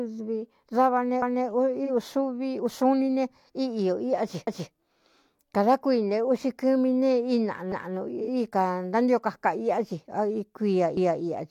kvi dava ne uxuvi uxu ni ne í iō iꞌá dsi kādá kui nte uꞌxi kɨmi ne í naꞌnu i kā ntántío kaka iꞌá tsi ikui iꞌadsi